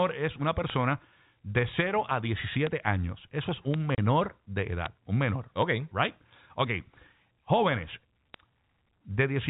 es una persona de 0 a 17 años. Eso es un menor de edad, un menor. Ok. Right? Ok. Jóvenes, de